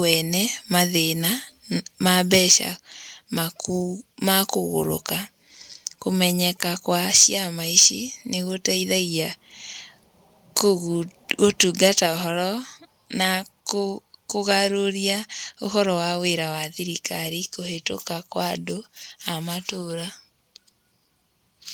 wene mathĩna ma mbeca ma kũgũrũka. Kũmenyeka kwa ciama ici nĩ gũteithagia gũtungata ũhoro na kũgarũria ũhoro wa wĩra wa thirikari kũhĩtũka kwa andũ a matũra.